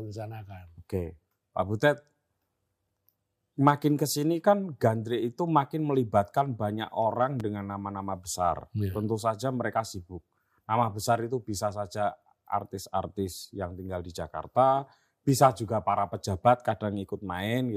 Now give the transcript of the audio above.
rencanakan. Oke. Pak Butet makin ke sini kan Gandrik itu makin melibatkan banyak orang dengan nama-nama besar. Yeah. Tentu saja mereka sibuk. Nama besar itu bisa saja artis-artis yang tinggal di Jakarta, bisa juga para pejabat kadang ikut main